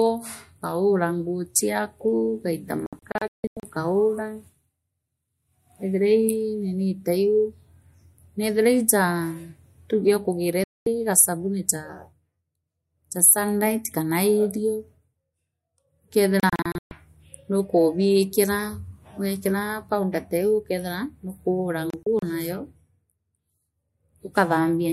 likalina nguu chiaku ugaite macurtain ukaure ethiraa ii nunii ta iu eethira ijaa tuge ukugira ii gesabuni ja ja sunlight kana aerial likeethira nukubiikira weekira powder teu ukeethira nukuuraa nguo nayo ukathambia